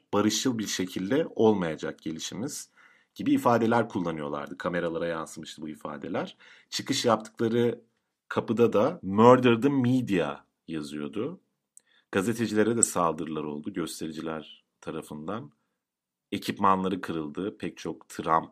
barışçıl bir şekilde olmayacak gelişimiz gibi ifadeler kullanıyorlardı. Kameralara yansımıştı bu ifadeler. Çıkış yaptıkları kapıda da Murder the Media yazıyordu. Gazetecilere de saldırılar oldu göstericiler tarafından. Ekipmanları kırıldı. Pek çok Trump'a